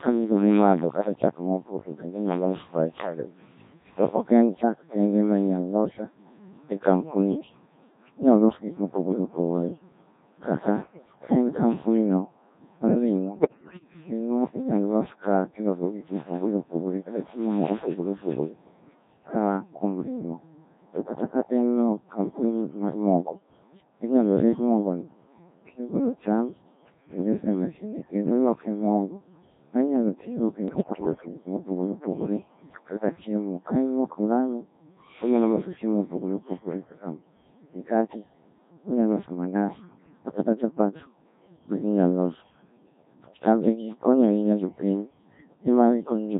gigo mimadho kata chak maopoto bende inyalo los koae chagni. To oken chak kende mainyalo los e kampuni ni, inyalolos gik mopogore opogore kaka ka en kampuni no mar ring'o, ring'o inyalolos kaka iloso gik mopogore opogore kata chiemo maopogore opogore ka a kuom ring'o. To kata kaen no kampuni mar mogo, inyalo reg mogoni kigolo cham kendo isoe masinni kendo oloke mogo mainyalotigo kendo kuom loso gik mopogore opogore kaka chiemo ka en mok ngano onyalo loso chiemo mopogore opogore kaka mkati, onyaloso mandas to kata chapat bende inyalosi. Kambi gi konyo ainya jopiny, ni mar gikonyo